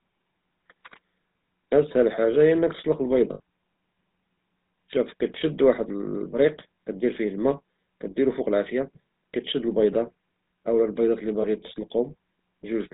أسهل حاجة هي أنك تسلق البيضة، شوف كتشدواحد لبريق وكتعمل فيه الماء وكديرو فوق العافية ودير البيضة، او البيضات لي باغي تسلقهم، جوج